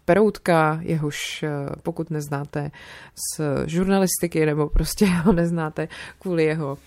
Peroutka, jehož eh, pokud neznáte z žurnalistiky nebo prostě ho neznáte kvůli jeho